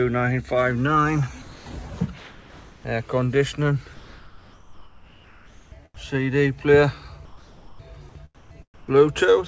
42959. Air conditioning. CD player. Bluetooth.